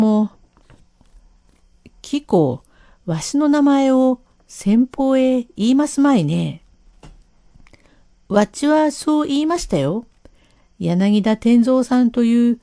も。貴公わしの名前を先方へ言いますまいね。わっちはそう言いましたよ。柳田天蔵さんという